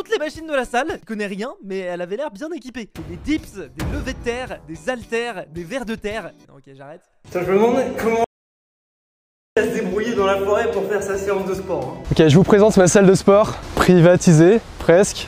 les machines de la salle, je connais rien mais elle avait l'air bien équipée Des dips, des levées de terre, des haltères, des verres de terre Ok j'arrête je me demande comment à se débrouiller dans la forêt pour faire sa séance de sport hein. Ok je vous présente ma salle de sport, privatisée presque